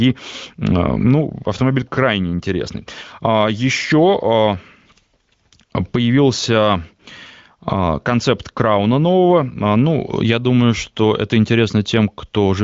и а, ну, автомобиль крайне интересный. А, Еще появился а, концепт крауна нового. А, ну, я думаю, что это интересно тем, кто